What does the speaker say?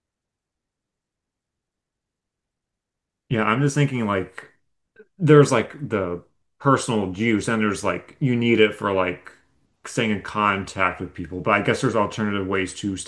Yeah, I'm just thinking like. there's like the personal juice and there's like you need it for like staying in contact with people but I guess there's alternative ways to stay